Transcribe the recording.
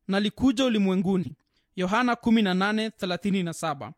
nalikuja ulimwenguni yohana 18:37